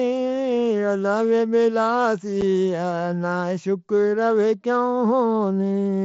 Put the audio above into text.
لاویں بلا۔ سیا نہ شُکر آوے کیوں؟ ہووے